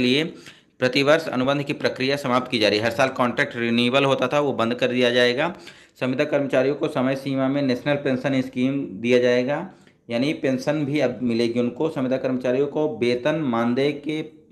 लिए प्रतिवर्ष अनुबंध की प्रक्रिया समाप्त की जा रही है हर साल कॉन्ट्रैक्ट रिन्यूअल होता था वो बंद कर दिया जाएगा संविदा कर्मचारियों को समय सीमा में नेशनल पेंशन स्कीम दिया जाएगा यानी पेंशन भी अब मिलेगी उनको संविदा कर्मचारियों को वेतन मानदेय के